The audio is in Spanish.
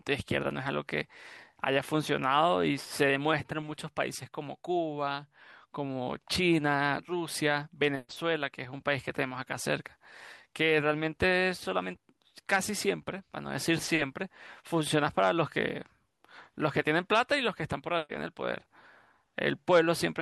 de izquierda no es algo que haya funcionado y se demuestra en muchos países como Cuba, como China, Rusia, Venezuela, que es un país que tenemos acá cerca que realmente solamente, casi siempre, para no decir siempre, funciona para los que, los que tienen plata y los que están por arriba en el poder. El pueblo siempre